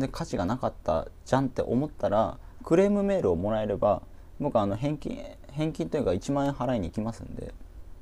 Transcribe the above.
然価値がなかったじゃんって思ったらクレームメールをもらえれば僕あの返金返金というか1万円払いに行きますんで